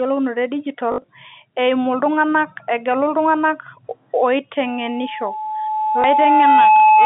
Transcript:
e digital eimu iltung'anak egelu iltung'anak oiteng'enisho laiteng'enak